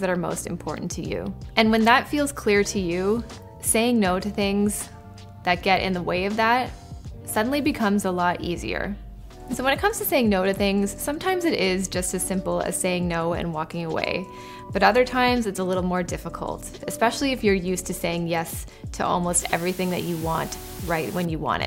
that are most important to you. And when that feels clear to you, saying no to things that get in the way of that suddenly becomes a lot easier. So when it comes to saying no to things, sometimes it is just as simple as saying no and walking away. But other times it's a little more difficult, especially if you're used to saying yes to almost everything that you want right when you want